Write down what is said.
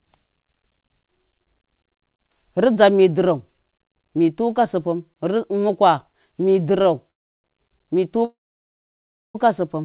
rɨdza mi dɨrau mi tuka sɨpɨn